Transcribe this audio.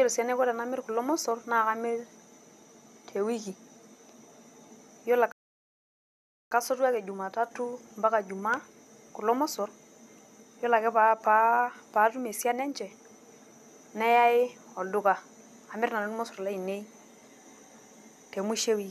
yiolo sii enaiko tenamirr kulo mosorr naa kamir te wiki. Kasotu ake jumatatu mpaka ijumaa kulo mossor. Yiolo ake paa pa atum esiana enye neyai olduka namirr nanu ilmosorr lainei te musho